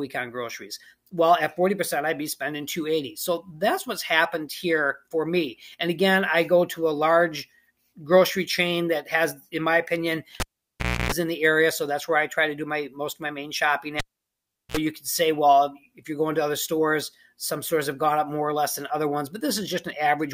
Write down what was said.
week on groceries. Well, at 40%, I'd be spending 280. So that's what's happened here for me. And again, I go to a large grocery chain that has, in my opinion, in the area. So that's where I try to do my most of my main shopping you could say, well, if you're going to other stores, some stores have gone up more or less than other ones, but this is just an average